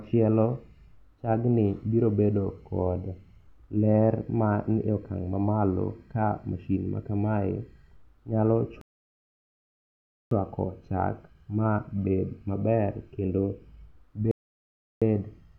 Kamachielo chagni biro bedo kod ler manie okang' mamalo ka mashin makamae nyalo chwako chak mabed maber kendo bed